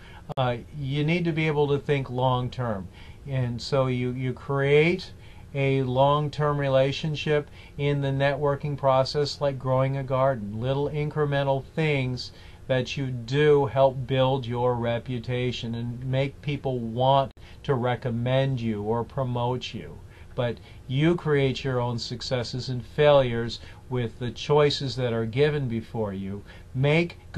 uh, you need to be able to think long term and so you, you create a long-term relationship in the networking process like growing a garden little incremental things that you do help build your reputation and make people want to recommend you or promote you but you create your own successes and failures with the choices that are given before you make